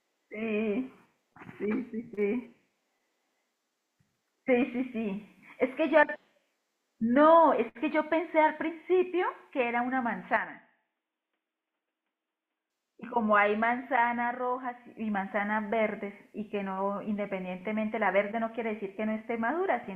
Sí, sí, sí, sí. Sí, sí, sí. Es que yo No, es que yo pensé al principio que era una manzana. Y como hay manzanas rojas y manzanas verdes, y que no, independientemente, la verde no quiere decir que no esté madura,